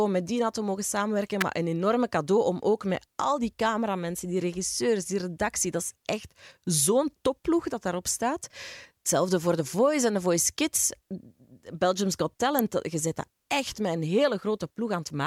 om met Dina te mogen samenwerken. Maar een enorme cadeau om ook met al die cameramensen, die regisseurs, die redactie. Dat is echt zo'n topploeg dat daarop staat. Hetzelfde voor de Voice en de Voice Kids. Belgium's Got Talent. Je zet dat echt met een hele grote ploeg aan het